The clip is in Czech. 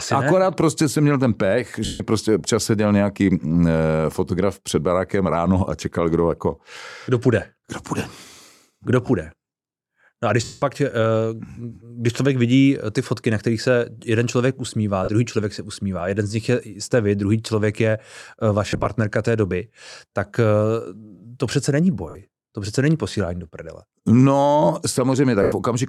asi ne. prostě jsem měl ten pech, že prostě občas seděl nějaký eh, fotograf před barákem ráno a čekal, kdo jako... Kdo půjde. Kdo půjde. Kdo půjde. No a když pak, eh, když člověk vidí eh, ty fotky, na kterých se jeden člověk usmívá, druhý člověk se usmívá, jeden z nich je, jste vy, druhý člověk je eh, vaše partnerka té doby, tak to přece není boj. To přece není posílání do prdele. No, samozřejmě, tak v okamžiku,